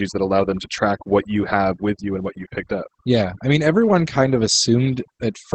that allow them to track what you have with you and what you've picked up. Yeah, I mean, everyone kind of assumed at